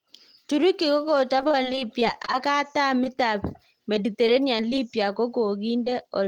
Turuki kokotapal libya ak katam itap Mediterranean Libya ko kokinde